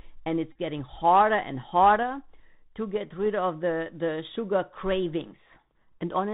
and it's getting harder and harder to get rid of the, the sugar cravings. And